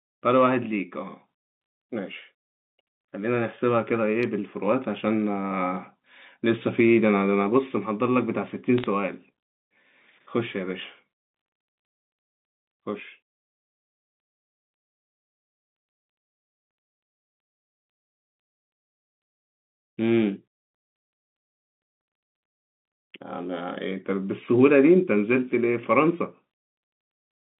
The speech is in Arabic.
فرق واحد ليك أه ماشي خلينا نحسبها كده إيه بالفروقات عشان آه، لسه في ده أنا ده أنا بص محضر لك بتاع 60 سؤال خش يا باشا خش امم انا إيه، طب بالسهوله دي انت نزلت ليه فرنسا